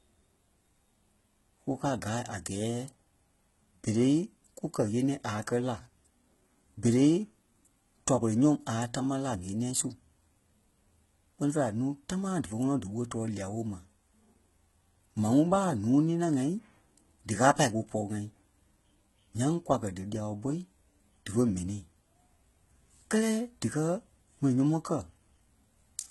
Kúkaa gàa a gɛɛ berei kù kɛ́ ɣeniɛi a kɛ́ la berei tua-pere nyɔ̂ŋ a tamaa la ɣeniɛi su kpɛ́ni fêi la nuu támaa dífe ŋɔnɔ díwolii tɔɔ lia-woo ma. Maa ŋuŋ ɓa núui ninai-ŋai dí ká pâi kúpɔɔ-ŋa. Nyaŋ kwa kɛ́ dí lia-woo-ɓó dífe mɛnii. Kɛ́lɛ díkɛ mɛnii nyɔmɔɔ kɛ̀,